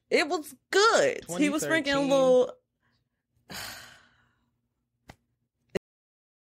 it was good. He was sprinkling a little. Is